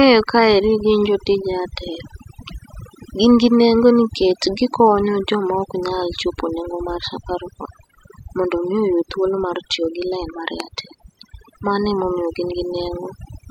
ang'eyo kaeri gin jotij Airtel. Gin gi nengo niket gikonyo joma ok nyal chopo nengo mar Safaricom mondo omi oyud thuolo mar tiyo gi lain mar Airtel. Mano emomiyo gin gi nengo